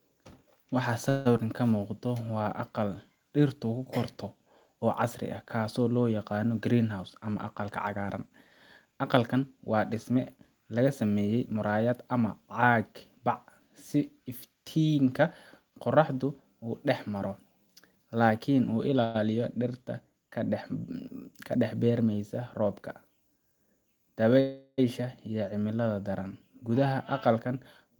Waxaa sawirka ka muuqda aqal dhirtu ku korto oo casri ah, kaasoo loo yaqaanno greenhouse ama aqal cagaaran. Aqal kan waa dhisme laga sameeyay muraayad ama caag si iftiinka qoraxda u dhex maro, laakiin uu ilaaliyo dhirta ka dhex beermeysa roobka, dabaysha, iyo cimilada daran. Gudaha aqalkan